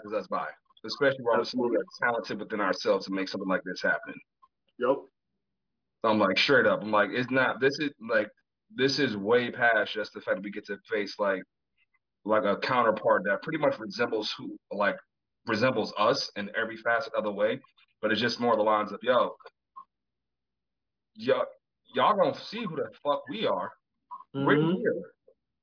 us by, especially while we're so talented within ourselves to make something like this happen. Yep. So I'm like straight up. I'm like, it's not. This is like this is way past just the fact that we get to face like like a counterpart that pretty much resembles who like resembles us in every facet of the way, but it's just more the lines of yo, yo, y'all gonna see who the fuck we are. Mm-hmm. We're here.